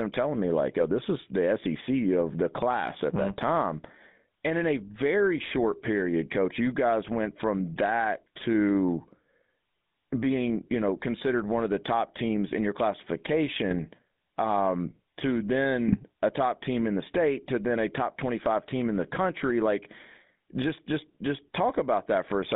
them telling me, like, oh, this is the SEC of the class at mm-hmm. that time. And in a very short period, coach, you guys went from that to being, you know, considered one of the top teams in your classification. Um, to then a top team in the state to then a top 25 team in the country like just just just talk about that for a